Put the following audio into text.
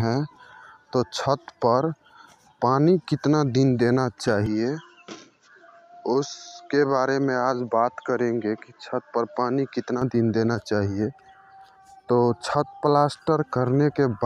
हैं तो छत पर पानी कितना दिन देना चाहिए उसके बारे में आज बात करेंगे कि छत पर पानी कितना दिन देना चाहिए तो छत प्लास्टर करने के